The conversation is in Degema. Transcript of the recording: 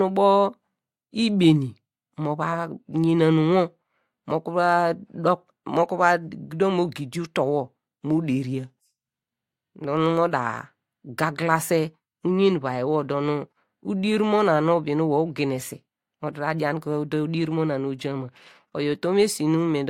ubo ibeni mova yena nu wor mu kuru va, mọ gidi utor wor mo deria dor nu mo da gugla se uyen uvai dor nu udier mona nu ubi dor nu wor uginese. mu da ta dianke ude udier mona nu oja uria oyi utom esi me dor